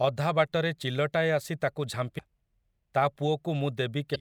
ଅଧାବାଟରେ ଚିଲଟାଏ ଆସି ତାକୁ ଝାମ୍ପିନେଲା, ତା ପୁଅକୁ ମୁଁ ଦେବି